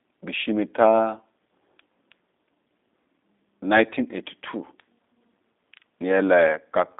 bishi m taa nineteen eighty two. Ni i ele kaka